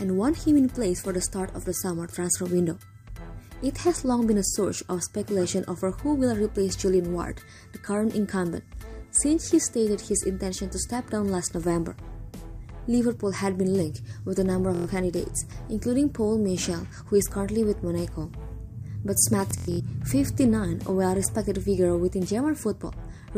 and want him in place for the start of the summer transfer window. It has long been a source of speculation over who will replace Julian Ward, the current incumbent, since he stated his intention to step down last November. Liverpool had been linked with a number of candidates, including Paul Mitchell, who is currently with Monaco. But Schmadtke, 59, a well-respected figure within German football,